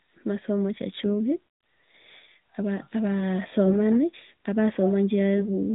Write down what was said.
masomo chechuuki apa apaa somanii, apasomanchi aeguu